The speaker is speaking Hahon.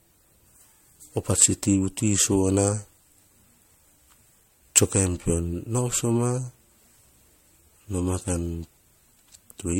op a tivi to iso na tsue kaim pio, nai voso ma, noma ka